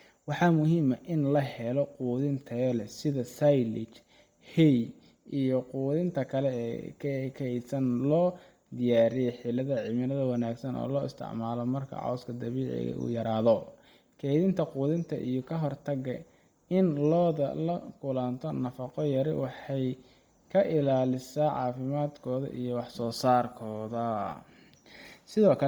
Waxaa muhiim ah in la helo quudin tayo leh sida silage, hay, iyo quudinta kale ee kaydsan oo la diyaariyay xilliyada cimilada wanaagsan si loo isticmaalo marka cawska dabiiciga ah uu yaraado. Kaydintan quudinta ayaa ka hortagta in lo’da ay la kulanto nafaqo yari waxayna ka ilaalisaa caafimaadkooda iyo wax soo saarkooda. Sidoo